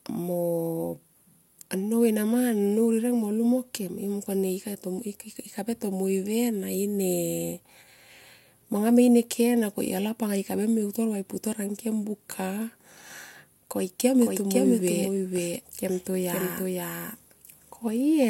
Mo annou enima annou rineng mo lu mokem. Imungkone i kabe tomave na ine manga me in e ke, ko alo hap anga ikabeme utor vae putor angkem buka. koikem e tomoive kem toya ko i